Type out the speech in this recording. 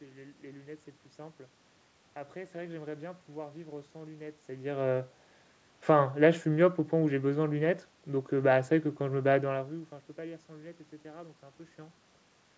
que les, les lunettes, c'est plus simple. Après, c'est vrai que j'aimerais bien pouvoir vivre sans lunettes, c'est-à-dire, euh, enfin, là, je suis myope au point où j'ai besoin de lunettes. Donc, euh, bah, c'est vrai que quand je me balade dans la rue, enfin, je peux pas lire sans lunettes, etc. Donc, c'est un peu chiant.